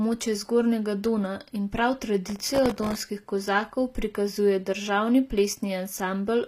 območje Zgornjega Dona in prav tradicijo donskih kozakov prikazuje Državni plesni ansambel